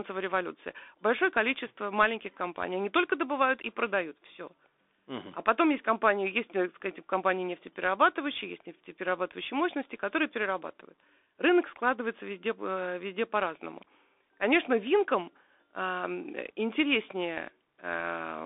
революции. Большое количество маленьких компаний. Они только добывают и продают. Все. А потом есть компании, есть, так сказать, компании нефтеперерабатывающие, есть нефтеперерабатывающие мощности, которые перерабатывают. Рынок складывается везде, э, везде по-разному. Конечно, винкам э, интереснее эм,